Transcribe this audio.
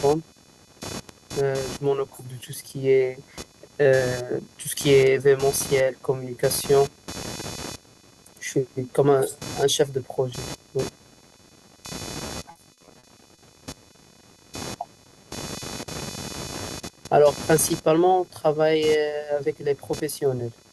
com. Euh, je m'en occupe de tout ce qui est euh, tout ce qui est événementiel, communication. Je suis comme un, un chef de projet. Oui. Alors principalement, on travaille euh, avec les professionnels.